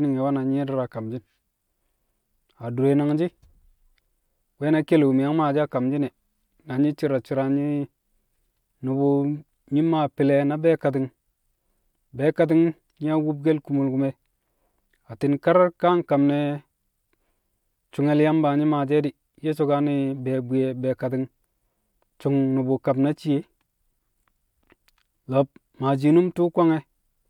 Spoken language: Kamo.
ki̱ni̱ngo̱ we̱ na nyi̱i̱di̱r a kamshi̱n. Adure nangshi̱ we̱ na keli wu̱ mi̱ yang maa shi̱ a kamshi̱n e̱ na nyi̱ shi̱ra shi̱ra nyi̱- nu̱bu̱ nyi̱ maa fi̱le̱ na be̱e̱kati̱ng, be̱e̱kati̱ng nyi̱ yang wu̱bkẹl kumol ku̱me̱, atti̱n kare̱ ka a nkam nẹ su̱nge̱ le̱ Yamba nyi̱ maashi̱ di̱, nye̱ so̱kane̱ be̱e̱ bwi̱ƴe̱ be̱e̱kati̱ng su̱ng nu̱bu̱ kab na shii e. Lo̱b maa shiinum tṵṵ kwange̱.